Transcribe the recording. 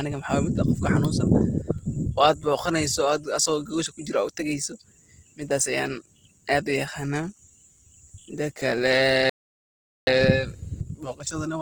ee